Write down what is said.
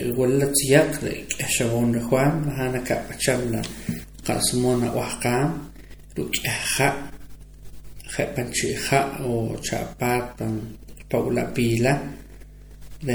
wul la tziyaq re' k'eh xaboon rajwaam na ka'pacham la qa'sa moo nab'ahqaam ruu' k'eh ha' je' pan chii' ha' oo chi apaat pan apa' wul apiila